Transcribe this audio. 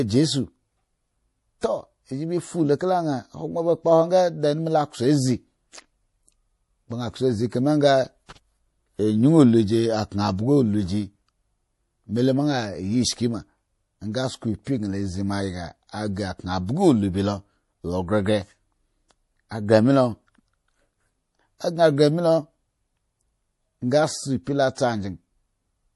jesu tuu me bafa alu kala nga hogbren ma kpo hwonga nga ba isozi. gan kso zi ka mi nga ayun ulu ji akan bga ulu ji me lu ma an ye esshki ma nga sho upi gau la zi ma ghre me lo, nga se upilo tsa agyenu.